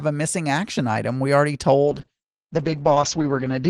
a missing action item. We already told the big boss we were going to do